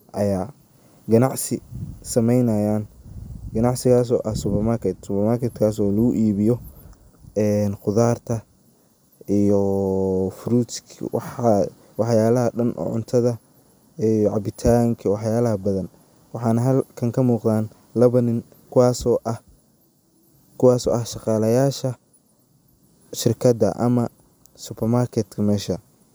aya ganacsi sameynayaan, ganacsigas oo ah supermarket. Supamaketkaas oo lagu ibiyo een qudarta iyo furutska waxa iyo wax yalaha dan oo cuntada iyo cabitanka wax yalaha badan. Waxana halkan ka muqdan laba nin kuwaso ah shaqalayasha shirkada ama supamaketka mesha .